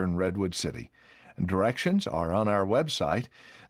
in Redwood City. Directions are on our website,